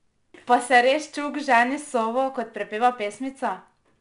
Pa se res čuk ženi s sovo, kot prepeva pesmica?